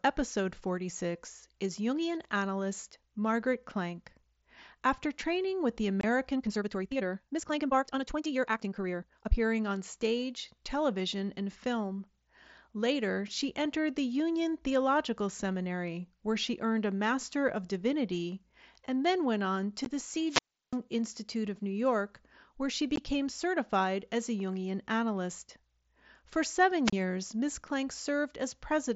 episode 46 is Jungian analyst Margaret Klenck. After training with the American Conservatory Theater, Miss Klenck embarked on a 20 year acting career, appearing on stage, television, and film. Later, she entered the Union Theological Seminary, where she earned a Master of Divinity and then went on to the C.G. Institute of New York, where she became certified as a Jungian analyst. For seven years, Ms. Klenck served as president